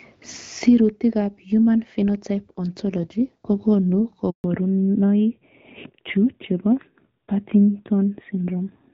Sirutikab Human Phenotype Ontology kokonu koborunoikchu chebo Partington syndrome.